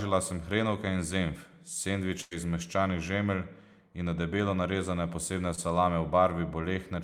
sem hrenovke in zenf, sendviče iz zmehčanih žemelj in na debelo narezane posebne salame v barvi bolehne